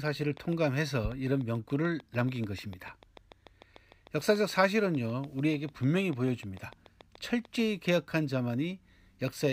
사실을 통감해서 이런 명구를 남긴 것입니다. 역사적 사실은요 우리에게 분명히 보여줍니다. 철저히 개혁한 자만이 역사의